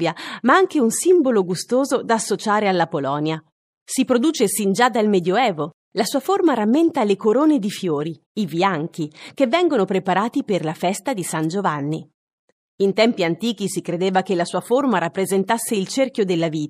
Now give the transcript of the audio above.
ma anche un simbolo gustoso da associare alla Polonia. Si produce sin già dal Medioevo. La sua forma rammenta le corone di fiori, i bianchi, che vengono preparati per la festa di San Giovanni. In tempi antichi si credeva che la sua forma rappresentasse il cerchio della vita